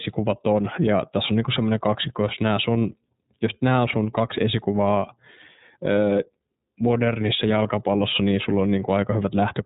esikuvat on. Ja tässä on niin semmoinen kaksikko, jos nämä, sun, jos nämä on sun kaksi esikuvaa öö, modernissa jalkapallossa, niin sulla on niin kuin aika hyvät lähtökohdat,